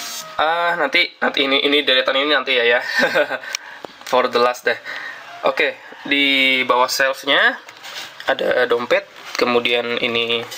ah eh, uh, nanti nanti ini ini deretan ini nanti ya ya for the last deh oke okay, di bawah shelfnya ada dompet kemudian ini